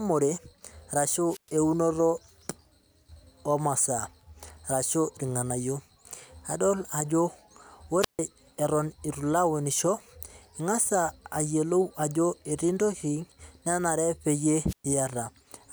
orashu eunore oomasaa orashu irganayio ,adol jo ore eitu ilo aunisho ingas ayiolou ajo etii ntokiting nenare epeyie iyata